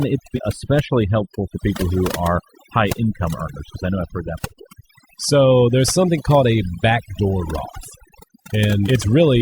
it especially helpful for people who are high income earners? Because I know I've heard that before. So there's something called a backdoor Roth, and it's really